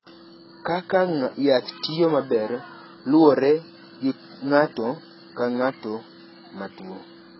Kaka yath tiyo maber luwore gi ng’ato ka ng’ato ma tuo.